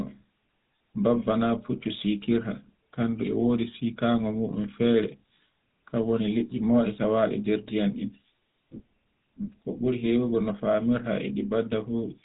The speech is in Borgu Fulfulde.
babba nakuti sikirta. kandu e wodi sikangon ngon um fere, kan woni liɗɗi mauɗe tawanɗe nder diyam ɗen. ko ɓuri hewugo no famirta e ɗi badda fu